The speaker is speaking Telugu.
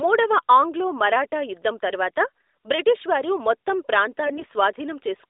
మూడవ ఆంగ్లో మరాఠా యుద్ధం తరువాత, బ్రిటిషు వారు మొత్తం ప్రాంతాన్ని స్వాధీనం